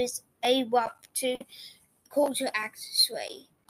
Arup, to counteract sway.